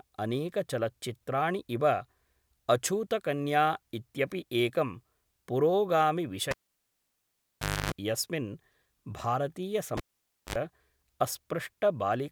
अनेकचलच्चित्राणि इव अछूतकन्या इत्यपि एकं पुरोगामिविषयविशिष्टमासीत् यस्मिन् भारतीयसमाजस्य